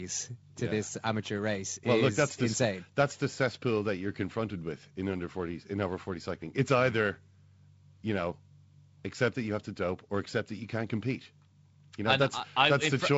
to yeah. this amateur race well, look, that's the, insane. That's the cesspool that you're confronted with in under 40s, in over 40 cycling. It's either, you know, accept that you have to dope or accept that you can't compete. You know, and that's I, I, that's the fr-